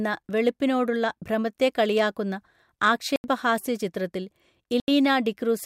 എന്ന, വെളുപ്പിനോടുള്ള ഭ്രമത്തെ കളിയാക്കുന്ന ആക്ഷേപഹാസ്യചിത്രത്തിൽ ഇലീനാ ഡിക്രൂസിൻ്റെ